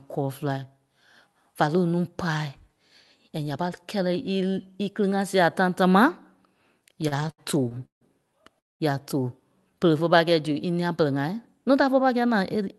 kɔlɔ felai, va lî núu pâai and ya pâi kɛ́i lɔ lí- íkili ŋá sîai a tãi támaa, yâa too, ya yâ tòo pere fé pâi kɛ́i zu í nîa pɛlɛɛ ŋai núu da fé pâi kɛ́i na é-